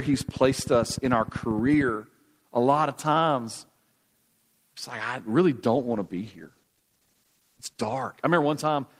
He's placed us in our career, a lot of times it's like, I really don't want to be here. It's dark. I remember one time